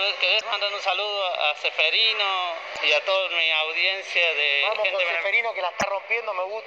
mandar, un saludo a Seferino y a toda mi audiencia de vamos con Seferino que la está rompiendo, me gusta